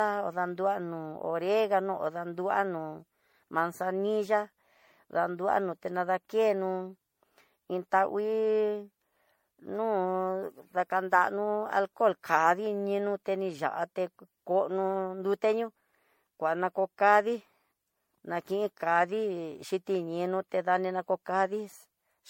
dandua no'o, oregano dandueno, manzanilla dandua no'ó ta danakeno iin tagui no dakantano, alcol kadii niuté niya'áte kono nrute ñoo kuana kuxadii, nakin kadii xhiti iñoté dani na ku kadii